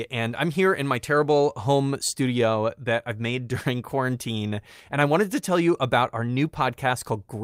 and I'm here in my terrible home studio that I've made during quarantine. And I wanted to tell you about our new podcast called